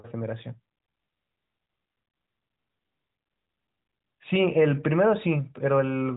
generación. Sí, el primero sí, pero el